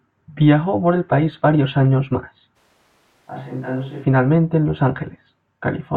Viajó por el país varios años más, asentándose finalmente en Los Ángeles, California.